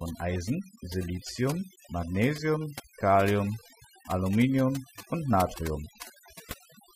von Eisen, Silicium, Magnesium, Kalium, Aluminium und Natrium.